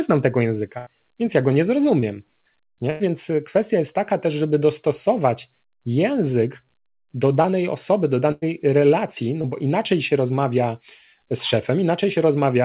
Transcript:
znam tego języka, więc ja go nie zrozumiem. Nie? Więc kwestia jest taka też, żeby dostosować język do danej osoby, do danej relacji, no bo inaczej się rozmawia z szefem, inaczej się rozmawia